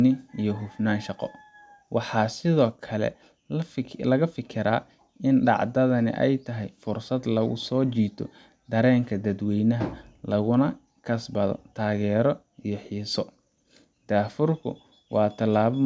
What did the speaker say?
iyo hufnaan shaqo. Waxaan sidoo kale ka fikiraa in dhacdadani ay tahay fursad lagu soo jiito dareenka dadweynaha, laguna kasbado taageero iyo xiiso. daahfur ku waa tallaabo